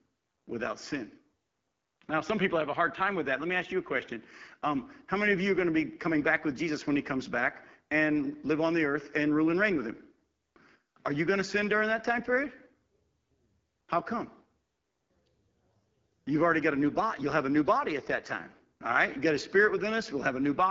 without sin. Now, some people have a hard time with that. Let me ask you a question. Um, how many of you are going to be coming back with Jesus when he comes back and live on the earth and rule and reign with him? Are you going to sin during that time period? How come? You've already got a new body. You'll have a new body at that time. All right? You got a spirit within us. We'll have a new body.